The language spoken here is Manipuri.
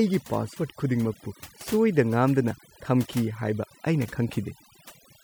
ꯑꯩꯒꯤ ꯄꯥꯁꯋꯔ꯭ꯗ ꯈꯨꯗꯤꯡꯃꯛꯄꯨ ꯁꯣꯏꯗ ꯉꯥꯝꯗꯅ ꯊꯝꯈꯤ ꯍꯥꯏꯕ ꯑꯩꯅ ꯈꯪꯈꯤꯗꯦ꯫